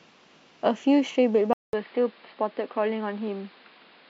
A few stray bedbugs were still spotted crawling on him